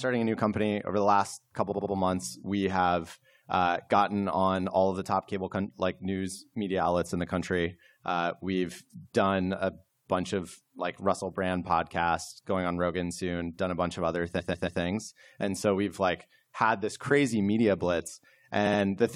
starting a new company. Over the last couple months, we have uh, gotten on all of the top cable con- like news media outlets in the country. Uh, we've done a bunch of like Russell Brand podcasts, going on Rogan soon. Done a bunch of other things, and so we've like had this crazy media blitz. And the thing